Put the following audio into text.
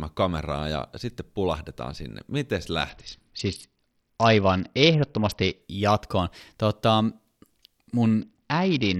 järjestelmäkameraan ja sitten pulahdetaan sinne. Miten lähtis? Siis aivan ehdottomasti jatkoon. Tota, mun äidin